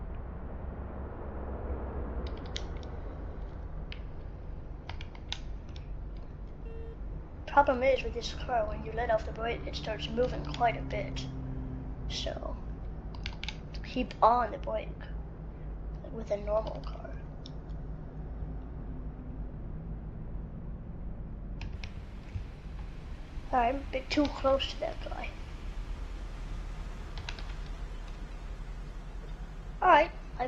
problem is with this car, when you let off the brake, it starts moving quite a bit. So, keep on the brake, with a normal car. I'm a bit too close to that guy. Alright, I